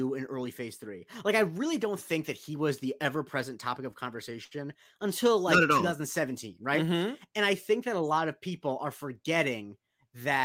and early phase three. Like I really don't think that he was the ever present topic of conversation until like 2017, right? Mm-hmm. And I think that a lot of people are forgetting that